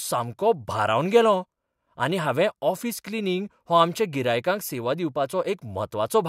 सामको भारावन गेलों आनी हांवें ऑफिस क्लिनींग हो आमच्या गिरायकांक सेवा दिवपाचो एक म्हत्वाचो